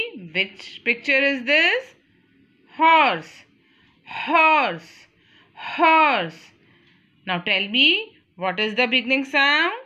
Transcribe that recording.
which picture is this? Horse, horse, horse. Now tell me what is the beginning sound?